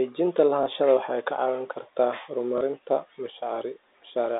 Xaqiijinta lahaanshaha waxay kaa caawin kartaa horumarinta mashaariicda.